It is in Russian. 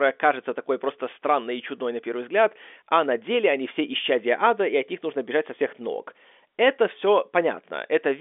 кажется такой просто странной и чудной на первый взгляд, а на деле они все исчадия ада, и от них нужно бежать со всех ног. Это все понятно, это